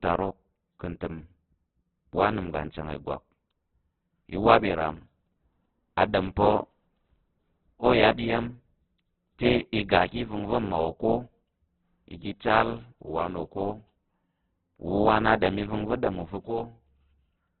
utarok ka̱ ntəm wa anəm uga nchang ìgwak, i wap ìram, a ɗom pa̱ o yap iya̱m te i ga ká̱ iva̱ngva̱ mmawo ká̱ i ga i chal uwan wò ko, uwuwan a ɗom iva̱ngva̱ ɗom u va̱ ko